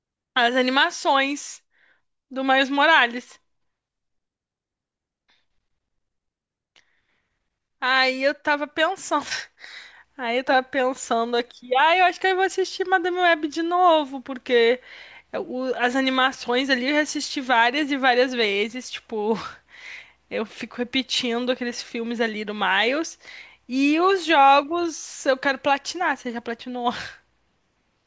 as animações do Miles Morales. Aí eu tava pensando. Aí eu tava pensando aqui, ah, eu acho que eu vou assistir Madame Web de novo, porque o- as animações ali eu já assisti várias e várias vezes, tipo, eu fico repetindo aqueles filmes ali do Miles. E os jogos eu quero platinar, você já platinou